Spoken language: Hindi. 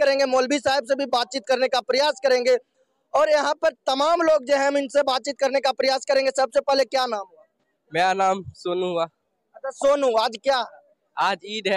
करेंगे मौलवी साहब से भी बातचीत करने का प्रयास करेंगे और यहाँ पर तमाम लोग जो है हम इनसे बातचीत करने का प्रयास करेंगे सबसे पहले क्या नाम हुआ मेरा नाम सोनू हुआ अच्छा, सोनू आज क्या आज ईद है